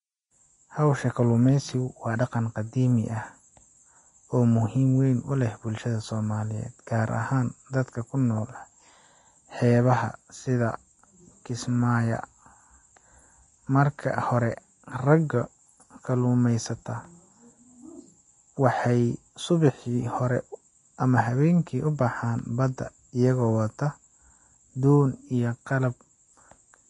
Hawshan kalluumaysigu waa dhaqan qadiimi ah oo muhiim weyn u leh bulshada Soomaaliyeed, gaar ahaan dadka ku nool xeebaha sida Kismaayo. Marka hore, ragga kalluumaysatada ah ayaa subaxii hore ama habeenkii u baxa badda iyaga oo wata doonno iyo qalab